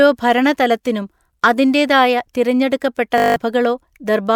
ഭരണ തലത്തിനും അതിന്റേതായ തിരഞ്ഞെടുക്കപ്പെട്ട സഭകളോ